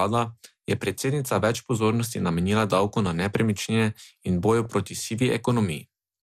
vlada, je predsednica več pozornosti namenila davku na nepremičnine in boju proti sivi ekonomiji.